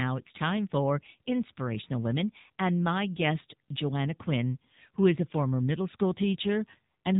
it's time for Inspirational Women and my guest, Joanna Quinn, who is a former middle school teacher and